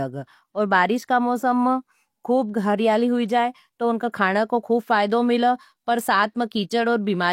लगे। और बारिश का मोसम में खुब हरियाली हुई जाये तो उनका खाना को खुब फाइदो मिले। पर साथ में कीचड और बिमारी